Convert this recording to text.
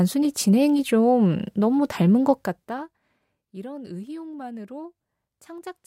단순히 진행이 좀 너무 닮은 것 같다? 이런 의혹만으로